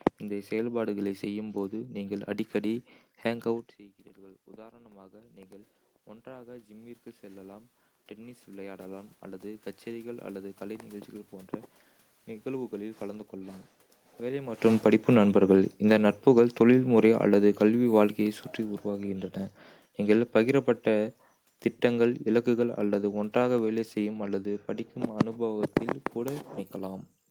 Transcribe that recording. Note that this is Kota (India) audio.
இந்தச் செயல்பாடுகளைச் செய்யும்போது நீங்கள் அடிக்கடி ஹேங்அவுட் செய்கிறீர்கள். உதாரணமாக, நீங்கள் ஒன்றாக ஜிம்மிற்குச் செல்லலாம், டென்னிஸ் விளையாடலாம் அல்லது கச்சேரிகள் அல்லது கலை நிகழ்ச்சிகள் போன்ற நிகழ்வுகளில் கலந்து கொள்ளலாம். வேலை/படிப்பு நண்பர்கள்: இந்த நட்புகள் தொழில்முறை அல்லது கல்வி வாழ்க்கையைச் சுற்றி உருவாகின்றன. நீங்கள் பகிரப்பட்ட திட்டங்கள், இலக்குகள் அல்லது ஒன்றாக வேலை செய்யும் அல்லது படிக்கும் அனுபவத்தில் கூட பிணைக்கலாம்.